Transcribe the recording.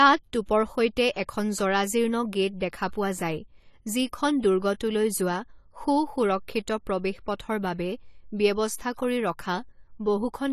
তাত টুপৰ সৈতে এখন জৰাজীৰ্ণ গেট দেখা পোৱা যায় যিখন দুৰ্গটোলৈ যোৱা সু সুৰক্ষিত প্ৰৱেশপথৰ বাবে ব্যৱস্থা কৰি ৰখা বহুখন